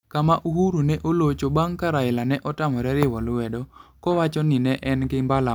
Kama Uhuru ne olocho bang ' ka Raila ne otamore riwo lwedo, kowacho ni ne en gi mbala